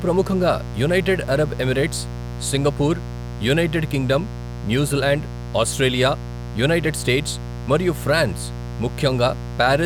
ప్రముఖంగా United Arab Emirates, Singapore, United Kingdom, New Zealand, Australia, United States, మరియు France, ముఖ్యంగా Paris,